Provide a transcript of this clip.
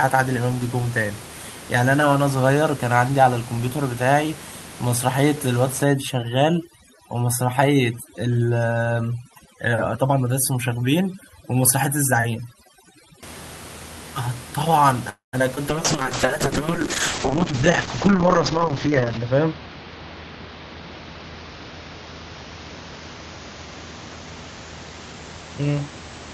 عادل امام دي كوم تاني يعني انا وانا صغير كان عندي على الكمبيوتر بتاعي مسرحية الواد سيد شغال ومسرحية ال آه، طبعا مدرسة المشاغبين ومسرحية الزعيم اه طبعا انا كنت بسمع التلاتة دول واموت من الضحك وكل مرة اسمعهم فيها انت فاهم مم.